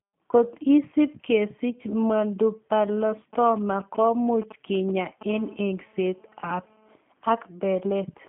Kot isib kesich medulloblastoma , komuch kinya en eng'set ak belet.